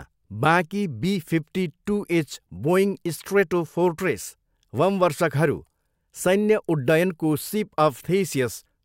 बाँकी B fifty two H Boeing Stratofortress बमवर्षकहरू सैन्य उड्डयनको सिप अफ थेसियस